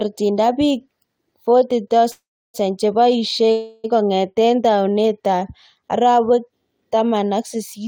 Tinder piik 40,000 chepoishei kongetei taunet arawek 18